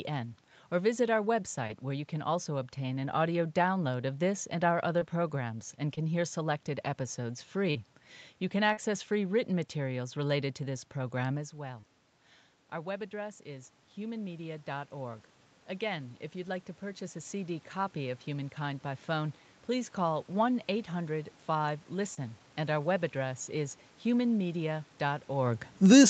N, or visit our website where you can also obtain an audio download of this and our other programs and can hear selected episodes free. You can access free written materials related to this program as well. Our web address is humanmedia.org. Again, if you'd like to purchase a CD copy of Humankind by phone, please call 1 800 5 LISTEN, and our web address is humanmedia.org. This